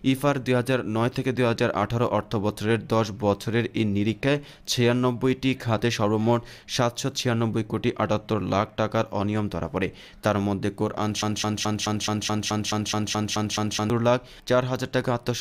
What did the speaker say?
ইফার দুই থেকে দুই অর্থ বছরের দশ বছরের এই নিরীক্ষায় ছিয়ানব্বইটি খাতে সর্বমোট সাতশো ছিয়ানব্বই কোটি আটাত্তর লাখ টাকার অনিয়ম ধরা পড়ে তার মধ্যে কোরআন লাখ চার হাজার টাকা আত্মসাত